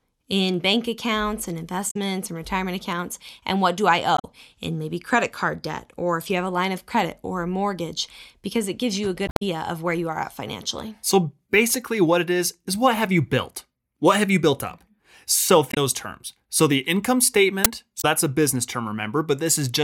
in bank accounts and investments and retirement accounts, and what do I owe in maybe credit card debt, or if you have a line of credit or a mortgage, because it gives you a good idea of where you are at financially. So basically, what it is is what have you built? What have you built up? So think those terms. So the income statement, that's a business term, remember, but this is